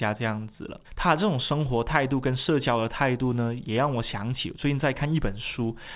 家这样子了。他这种生活态度跟社交的态度呢，也让我想起最近在看一本书，